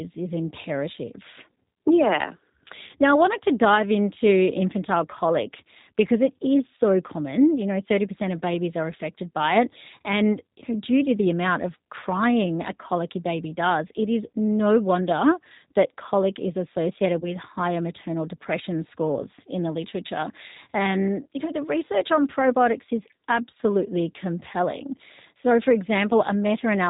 is is imperative. Yeah, now, I wanted to dive into infantile colic because it is so common. You know, 30% of babies are affected by it. And you know, due to the amount of crying a colicky baby does, it is no wonder that colic is associated with higher maternal depression scores in the literature. And, you know, the research on probiotics is absolutely compelling. So, for example, a meta